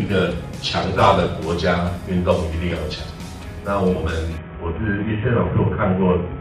一个强大的国家，运动一定要强。那我们，我是因为现场是我看过